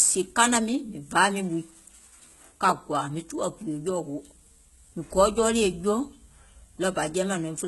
mìŋ kaanȧŋ mìŋ mìŋ vaaȧ mìŋ ɓùi, ka gòȧ, mìŋ tuwȧ gùùyè jɔɔ, mìŋ gɔɔ jɔɔ lii è juo, ɗɔɔbȧ jɛi mȧŋ nɔ̀ìm